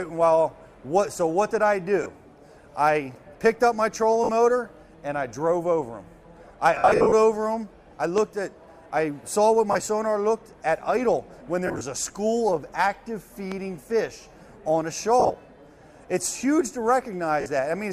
Well, what, so what did I do? I picked up my trolling motor and I drove over them. I idled over them. I looked at I saw what my sonar looked at idle when there was a school of active feeding fish on a shoal. It's huge to recognize that. I mean, it